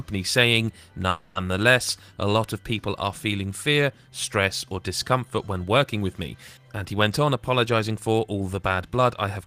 saying, Nonetheless, a lot of people are feeling fear, stress, or discomfort when working with me. And he went on apologising for all the bad blood I have